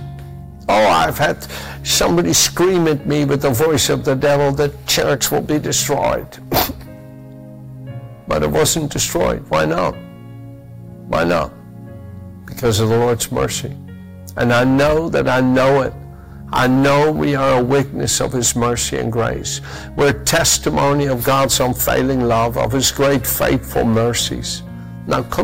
Oh, I've had somebody scream at me with the voice of the devil, the church will be destroyed. but it wasn't destroyed. Why not? Why not? Because of the Lord's mercy. And I know that I know it I know we are a witness of His mercy and grace. We're testimony of God's unfailing love, of His great faithful mercies. Now, come